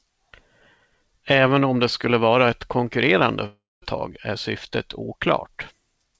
Även om det skulle vara ett konkurrerande företag är syftet oklart.